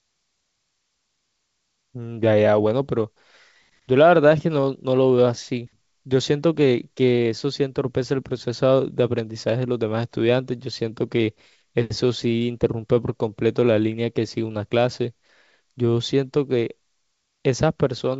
Mm, ya, ya, bueno, pero... Yo la verdad es que no, no lo veo así. Yo siento que, que eso sí entorpece el proceso de aprendizaje de los demás estudiantes. Yo siento que eso sí interrumpe por completo la línea que sigue una clase. Yo siento que esas personas